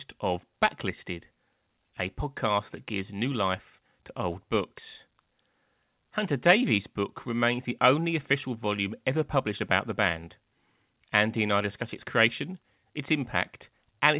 of Backlisted, a podcast that gives new life to old books. Hunter Davies' book remains the only official volume ever published about the band. Andy and I discuss its creation, its impact, and